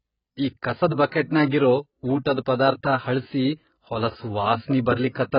ಈ ಕಸದ್ ಬಕೆಟ್ನ್ಯಾಗ್ ಇರೋ ಊಟದ್ ಪದಾರ್ಥ ಹಳ್ಸಿ ಹೊಲಸ್ ವಾಸ್ನಿ ಬರ್ಲಿಕತ್ತದ.